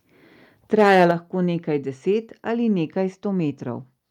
Traja lahko nekaj deset ali nekaj sto metrov.